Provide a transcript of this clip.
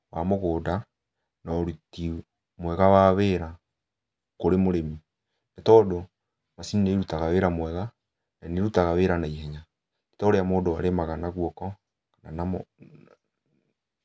wa mũgũnda, na ũruti mwega wa wĩra kũrĩ mũrĩmi. Ni tondũ macini nĩirutaga wĩra mwega, na nĩirutaga wĩra naihenya. Ti ta ũrĩa mũndũ arĩmaga na guoko kana